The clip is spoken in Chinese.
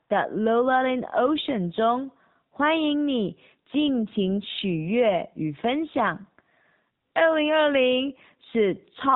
的 Lola in Ocean 中，欢迎你尽情取悦与分享。二零二零是超